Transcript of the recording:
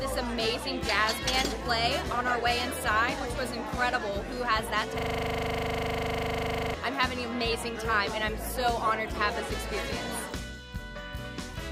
this amazing jazz band play on our way inside which was incredible. Who has that I'm having an amazing time and I'm so honored to have this experience.